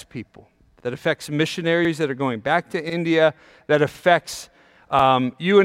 people that affects missionaries that are going back to India, that affects um, you in